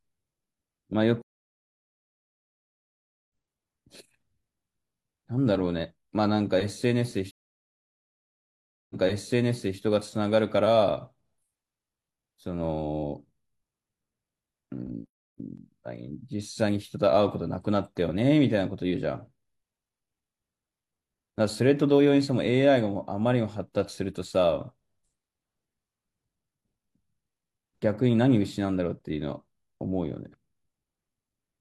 まあよくう。なんだろうね。まあなんか SNS で人がつながるから、その、うん、実際に人と会うことなくなったよね、みたいなこと言うじゃん。だからそれと同様にその AI がもうあまりにも発達するとさ、逆に何を失うんだろうっていうのは思うよね。